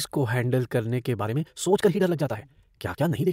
को हैंडल करने के बारे में सोचकर ही डर लग जाता है। क्या क्या नहीं देखना